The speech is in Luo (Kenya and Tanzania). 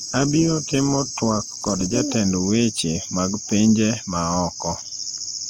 Abiro timo twak kod jatend weche mag pinje ma oko